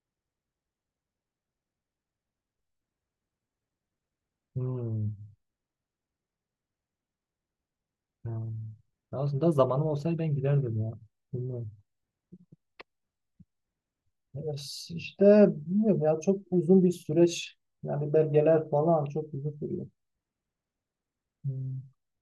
Hmm, ha. Aslında zamanım olsaydı ben giderdim ya. Bilmiyorum. Evet, İşte bilmiyorum ya çok uzun bir süreç. Yani belgeler falan çok uzun sürüyor. Hmm,